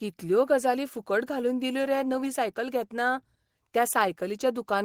कितल्यो गजाली फुकट घालून दिल्यो रे नवी सायकल घेतना त्या सायकलीच्या